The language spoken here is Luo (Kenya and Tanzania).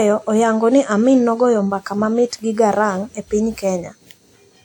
oyango ni Amin nogoyo mbaka mamit gi Garang` e piny Kenya.